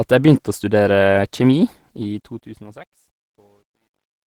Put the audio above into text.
At jeg begynte å studere kjemi i to tusen og seks, på sivilingeniør.